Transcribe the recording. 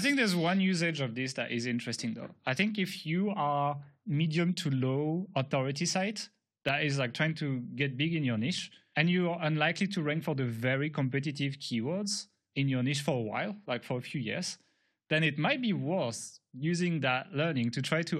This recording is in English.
think there's one usage of this that is interesting though. I think if you are medium to low authority site that is like trying to get big in your niche, and you are unlikely to rank for the very competitive keywords in your niche for a while, like for a few years, then it might be worth using that learning to try to